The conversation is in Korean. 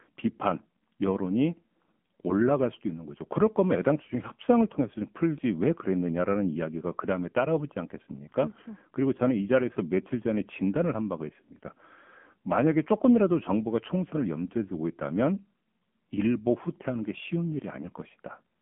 비판 여론이 올라갈 수도 있는 거죠. 그럴 거면 애당초 좀 협상을 통해서 좀 풀지 왜 그랬느냐라는 이야기가 그 다음에 따라붙지 않겠습니까? 그렇죠. 그리고 저는 이 자리에서 며칠 전에 진단을 한 바가 있습니다. 만약에 조금이라도 정부가 총선을 염두에 두고 있다면 일보 후퇴하는 게 쉬운 일이 아닐 것이다.